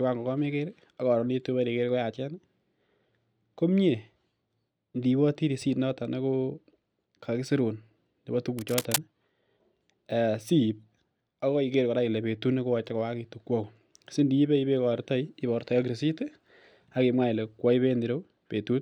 komeger ak karon ih tu koyachen ih komie indiiboti receipt nekokisirun nebo tuguchuton ih siib akibemwa Ile betut nekoyachekitu koau. Akile kuaibe en ireu betut